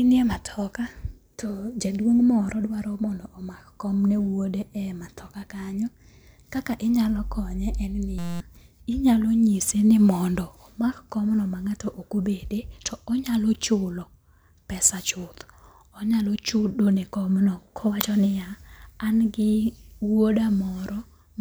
in e matoka to jaduong' moro dwaro mondo omak kom ne wuode e matoka kanyo kaka inyalo konye en niya. Inyalo nyise ni mondo omak kom no ma ng'ato ok obede. To onyalo chulo pesa chuth. Onyalo chudo ne kom no kowacho niya an gi wuoda moro